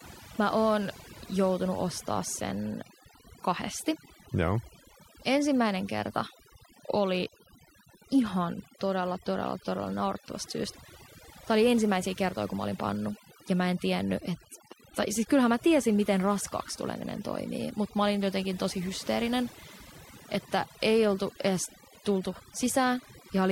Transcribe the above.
Mä oon joutunut ostaa sen kahdesti. Joo. Ensimmäinen kerta oli ihan todella, todella, todella naurattavasta syystä. Tämä oli ensimmäisiä kertoja, kun mä olin pannu. Ja mä en tiennyt, että tai siis kyllähän mä tiesin, miten raskaaksi tuleminen toimii, mutta mä olin jotenkin tosi hysteerinen, että ei oltu edes tultu sisään ja oli